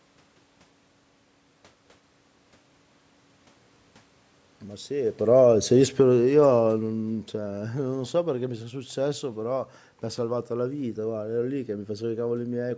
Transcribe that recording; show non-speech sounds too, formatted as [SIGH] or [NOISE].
Ma sì, però se io, spero, io non, cioè, [LAUGHS] non so perché mi sia successo, però mi ha salvato la vita. Guarda, ero lì che mi facevo i cavoli miei